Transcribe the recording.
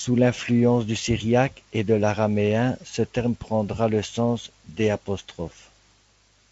Sous l'influence du syriaque et de l’araméen, ce terme prendra le sens d'.